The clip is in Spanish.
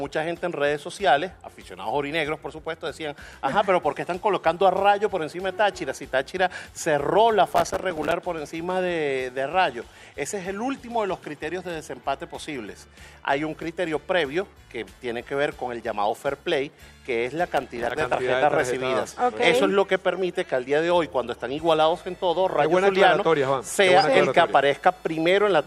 mucha gente en redes sociales, aficionados orinegros por supuesto, decían, ajá, pero porque están colocando a Rayo por encima de Táchira? Si Táchira cerró la fase regular por encima de, de Rayo. Ese es el último de los criterios de desempate posibles. Hay un criterio previo que tiene que ver con el llamado fair play, que es la cantidad, de, tarjetas recibidas. Eso es lo que permite que al día de hoy, cuando están igualados en todo, Rayo Juliano sea el que aparezca primero en la